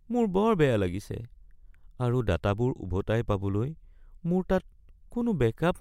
মোৰ বৰ বেয়া লাগিছে আৰু ডাটাবোৰ উভতাই পাবলৈ মোৰ তাত কোনো বেকআপ